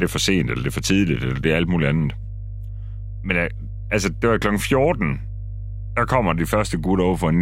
det er for sent, eller det er for tidligt, eller det er alt muligt andet. Men øh, altså, det var kl. 14, der kommer de første gutter over for